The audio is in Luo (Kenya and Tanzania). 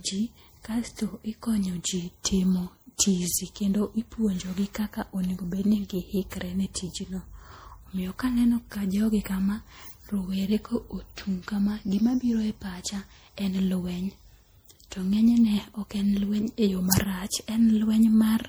ji kasto ikonyo ji timo tizi kendo ipuonjogi kaka onego bed ni gihikre ne tijno. Omiya kaneno jogi kama, rowere ka ochung' kama, gima biro e pacha en lweny to ng'enyne ok enlweny e yo marach. En lweny mar